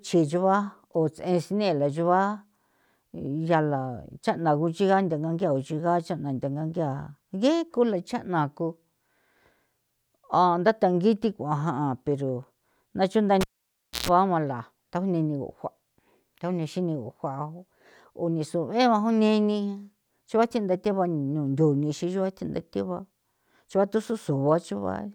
tsuchii chuba ko tse'e sinela chuba yala chana guchiga ndanga ngia uchiga chana ndanga ngia ge kola chana ko a nda thangi thi k'ua jan pero na chunda baguala tha junenigua tha unexinigo juao o nisu'e ba junee ni choa sindathe ba nundu nixiyua yhende the ba choa tususu guachu ba